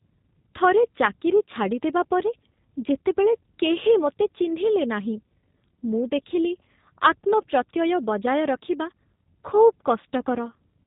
ଥରେ ଚାକିରି ଛାଡ଼ିଦେବା ପରେ, ଯେତେବେଳେ କେହି ମୋତେ ଚିହ୍ନିଲେ ନାହିଁ, ମୁଁ ଦେଖିଲି ଆତ୍ମପ୍ରତ୍ୟୟ ବଜାୟ ରଖିବା ଖୁବ୍ କଷ୍ଟକର।